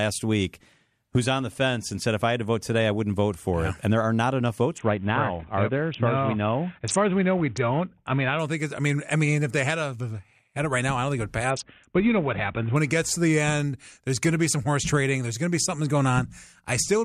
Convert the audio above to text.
last week who's on the fence and said, if I had to vote today, I wouldn't vote for yeah. it. And there are not enough votes right now, Correct. are yep. there? As far no. as we know, as far as we know, we don't. I mean, I don't think it's. I mean, I mean, if they had a at it right now. I don't think it would pass. But you know what happens when it gets to the end. There's going to be some horse trading. There's going to be something going on. I still would